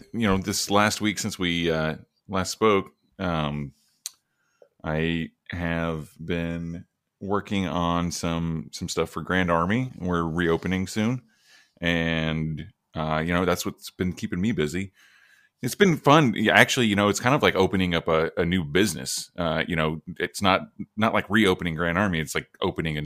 you know, this last week since we uh, last spoke, um, I have been working on some some stuff for Grand Army. We're reopening soon, and uh, you know that's what's been keeping me busy. It's been fun, actually. You know, it's kind of like opening up a, a new business. Uh, you know, it's not not like reopening Grand Army. It's like opening and